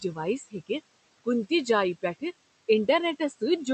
device ہیٚکہ کنہ تہ جایہ پیٹھٕ انٹرنیٹس سۭتۍ